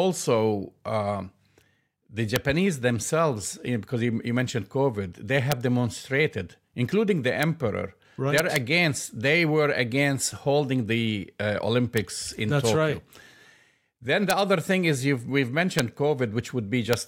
also uh, the Japanese themselves, because you, you, mentioned COVID, they have demonstrated, including the emperor. Right. They're against. They were against holding the uh, Olympics in That's Tokyo. That's right. Then the other thing is you've we've mentioned COVID, which would be